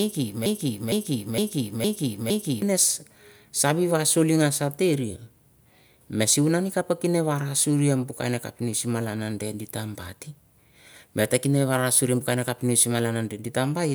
metekine simur be mismala kene kenegiage